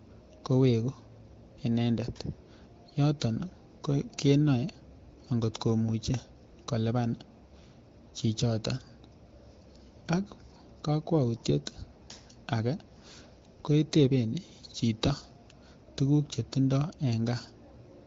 koweku inendet yoton keboei ngotkomuchei kolipan chichito ak kakwoutiet age keteben chito tukuk chetindoi en ngaa